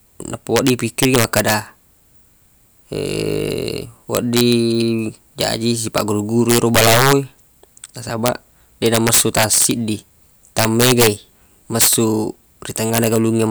nappa wedding ipikkiriki makkada wedding jaji sipagguru-guru yero balao we nasabaq deq namessu tassiddi tammega i messu ri tengnga na galungnge